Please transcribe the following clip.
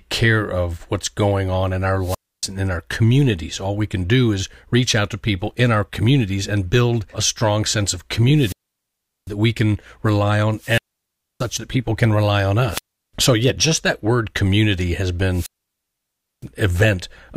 care of what's going on in our and in our communities. All we can do is reach out to people in our communities and build a strong sense of community that we can rely on that people can rely on us. So, yeah, just that word community has been event